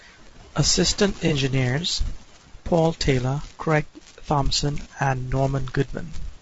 Assistant engineers: Paul Taylor, Craig Thompson and Norman Goodman.